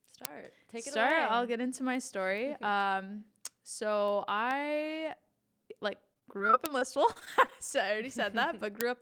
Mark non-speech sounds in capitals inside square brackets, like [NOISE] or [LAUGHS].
start. Take it start. away. I'll get into my story. Um, so I grew up in Listowel. [LAUGHS] so I already said that, but grew up there.